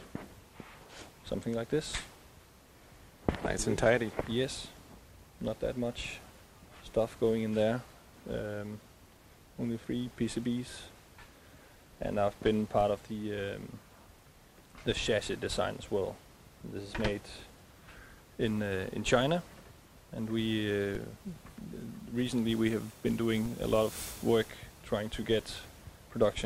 Something like this. Nice and tidy. Yes, not that much stuff going in there. Um, only three PCBs. And I've been part of the um, the chassis design as well. This is made in uh, in China, and we uh, recently we have been doing a lot of work trying to get productions